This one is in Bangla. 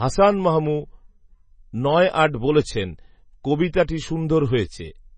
হাসান মাহমু নয় আট বলেছেন, কবিতাটি সুন্দর হয়েছে